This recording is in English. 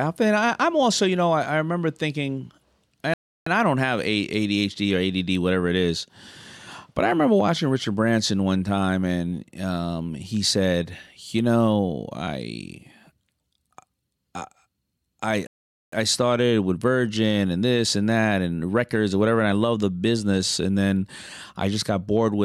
have to. And I, am also, you know, I, I remember thinking and I don't have ADHD or ADD, whatever it is. But I remember watching Richard Branson one time, and um, he said, "You know, I I, I started with Virgin and this and that and records or whatever, and I love the business. And then I just got bored